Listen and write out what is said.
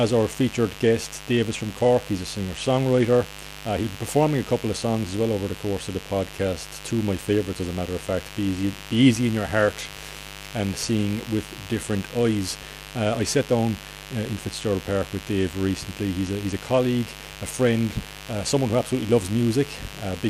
as our featured guest. Dave is from Cork. He's a singer-songwriter. Uh, he'll be performing a couple of songs as well over the course of the podcast. Two of my favourites, as a matter of fact. Be easy, be easy in your heart. And seeing with different eyes. Uh, I sat down uh, in Fitzgerald Park with Dave recently. He's a he's a colleague, a friend, uh, someone who absolutely loves music, uh, big